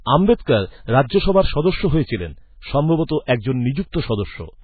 আম্বেদকর রাজ্যসভার সদস্য হয়েছিলেন, সম্ভবত একজন নিযুক্ত সদস্য।